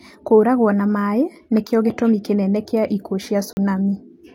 Kũragwo nĩ maĩ nĩkĩo gĩtũmi kĩnene kĩa ikuũ cia cunami.